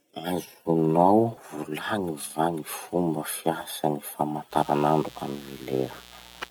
Azonao volagny va gny fomba fiasan'ny famataranandro amy gny lera?